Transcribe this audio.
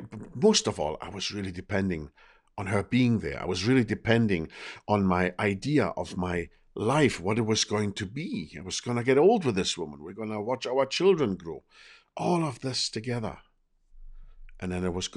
most of all, I was really depending on her being there. I was really depending on my idea of my life, what it was going to be. I was going to get old with this woman. We're going to watch our children grow. All of this together. And then it was